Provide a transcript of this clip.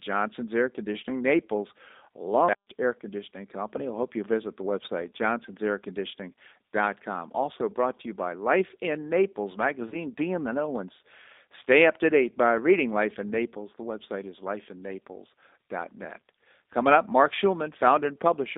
Johnson's Air Conditioning Naples. Long air conditioning company. I hope you visit the website, johnsonsairconditioning.com. Also brought to you by Life in Naples magazine. Be in the know and stay up to date by reading Life in Naples. The website is lifeinnaples.net. Coming up, Marc Schulman, founder and publisher